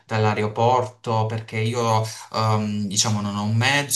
dall'aeroporto, perché io, ehm, diciamo, non ho un mezzo,